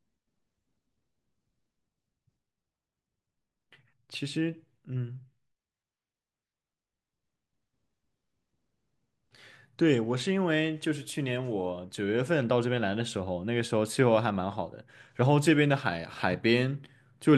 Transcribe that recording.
其实，嗯，对，我是因为就是去年我九月份到这边来的时候，那个时候气候还蛮好的，然后这边的海海边，就